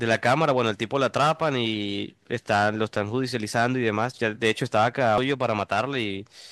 la cámara, bueno, el tipo lo atrapan y están, lo están judicializando y demás. Ya, de hecho, estaba cavando hoyo para matarle y,